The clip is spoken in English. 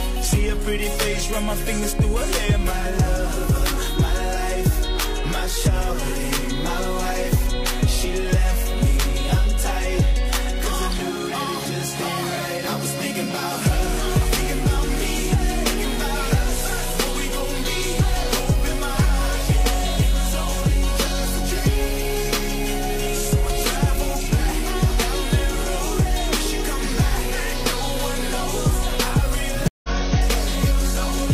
air. See a pretty face, run my fingers through her hair, my life.